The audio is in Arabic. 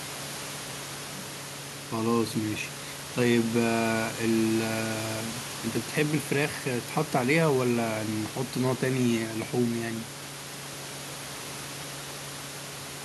خلاص ماشي طيب آه، ال آه، انت بتحب الفراخ تحط عليها ولا نحط نوع تاني لحوم يعني